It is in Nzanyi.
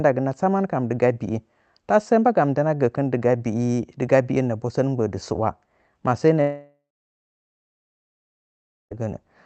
ndagɨna tsaman kam dɨga bii tasə səə mbaga mɨndən gəkɨn dɨga bii, dɨga bii nə boo sən mɨ mgbə'ə dɨ mɨ su'wa. Masəə nəə gənnɨ.